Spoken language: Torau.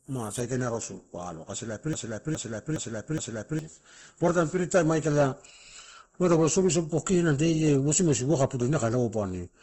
ma sai kain arausu pa alo kasi paparataim freetime aikala ma taupe sosobi ma paua kee. Ena day eh inau uwaka podoi ina kai lauabani